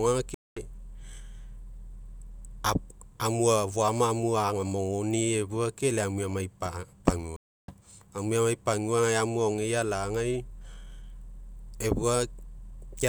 ke amu, foama amoguni'i efua ke amue amai pagua, amu aogei'i, alagai, efua ke